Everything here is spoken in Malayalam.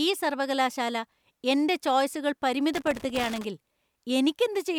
ഈ സർവകലാശാല എന്‍റെ ചോയ്‌സുകൾ പരിമിതപ്പെടുത്തുകയാണെങ്കിൽ എനിക്ക് എന്തുചെയ്യാൻ